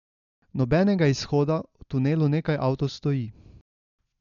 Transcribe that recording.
Nobenega izhoda, v tunelu nekaj avtov stoji.